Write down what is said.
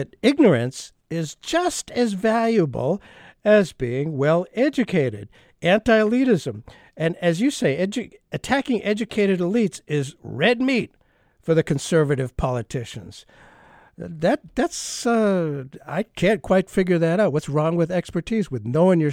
that ignorance is just as valuable as being well educated. Anti elitism. And as you say, edu- attacking educated elites is red meat for the conservative politicians. That that's uh, I can't quite figure that out. What's wrong with expertise, with knowing your